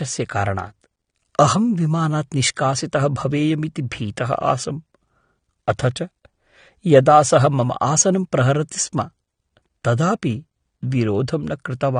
कारणात् अहं विमानात् निष्कासितः भवेयमिति भीतः आसम्, अथ च यदा सः मम आसनं प्रहरति स्म तदापि विरोधं न कृतवान्।